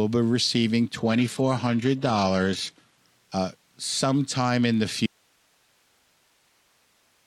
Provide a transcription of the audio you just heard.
we'll be receiving twenty four hundred dollars uh, sometime in the future.